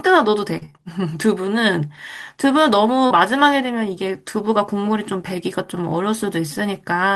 때나 넣어도 돼. 두부는, 두부 너무 마지막에 되면 이게 두부가 국물이 좀 배기가 좀 어려울 수도 있으니까,